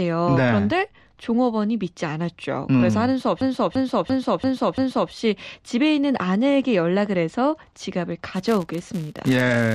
했대요. 네. 네. 그런데 종업원이 믿지 않았죠. 음. 그래서 음. 하는 수 없이 집에 있는 아내에게 연락을 해서 지갑을 가져오게 했습니다. 예.